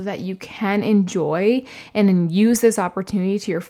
that you can enjoy and use this opportunity to your